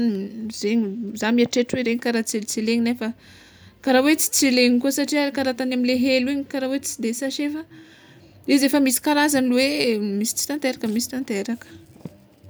ragno zegny za mieritreritry hoe regny kara tsilitsilegny nefa kara hoa tsy tsilegny koa satria kara ataony amle helo igny kara tsy de sachet fa izy efa miksy karazany hoe misy tsy tanteraka misy tanteraka.